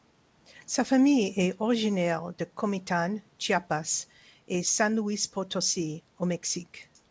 Sa famille est originaire de Comitán, Chiapas et San Luis Potosí au Mexique.